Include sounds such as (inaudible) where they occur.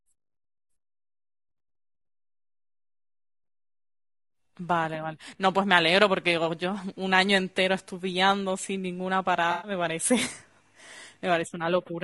Vale, vale. No, pues me alegro porque digo, yo un año entero estudiando sin ninguna parada, me parece, (laughs) me parece una locura,